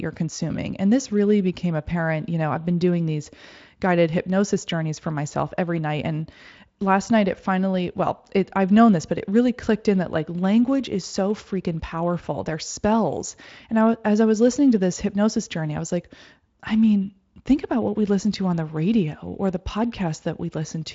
you're consuming. And this really became apparent, you know, I've been doing these guided hypnosis journeys for myself every night and last night it finally well it i've known this but it really clicked in that like language is so freaking powerful they're spells and I, as i was listening to this hypnosis journey i was like i mean think about what we listen to on the radio or the podcast that we listen